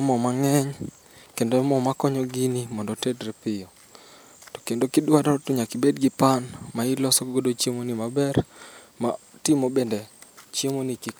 mo mang'eny kendo mo makonyo gini mondo otedre piyo. To kendo kidwaro to nyaka ibed gi pan ma iloso godo chiemoni maber matimo bende chiemoni kik